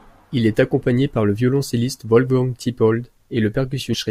Il est accompagné par le violoncelliste Wolfgang Tiepold et le percussionniste